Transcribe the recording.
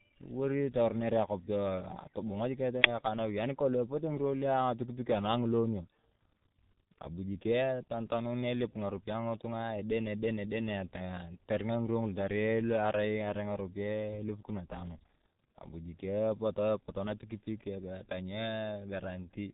toliwor toroner akwap aaa atabong’ jik nawi. Anikolong epote ngirwa lua ngapikipikio ana ngi lonio abu jik atanitanun alipu ngarupiayr angitu ng’a eden eden eden ataaa toring’a ngiraka ngulu erai ngarupiaye elfu kumi na tano, abu jikia epoto napikpik atanyu agarantii